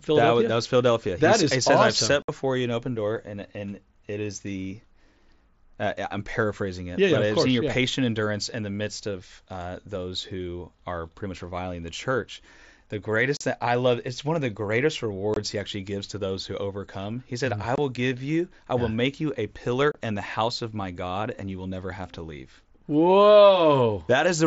Philadelphia? That was, that was Philadelphia. That He's, is he says, awesome. "I've set before you an open door, and and it is the uh, I'm paraphrasing it, yeah, yeah, but it's in course, your yeah. patient endurance in the midst of uh, those who are pretty much reviling the church. The greatest that I love, it's one of the greatest rewards he actually gives to those who overcome. He said, mm-hmm. I will give you, I will make you a pillar in the house of my God, and you will never have to leave. Whoa. That is the